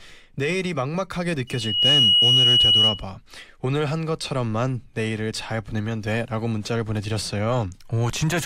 내일이 막막하게 느껴질 땐 오늘을 되돌아봐 오늘 한 것처럼만 내일을 잘 보내면 돼라고 문자를 보내드렸어요. 오 진짜